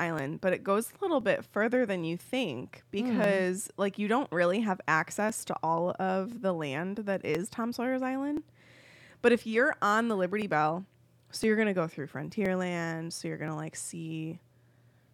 Island, but it goes a little bit further than you think mm. because mm. like you don't really have access to all of the land that is Tom Sawyer's Island. But if you're on the Liberty Belle, so you're going to go through Frontierland, so you're going to like see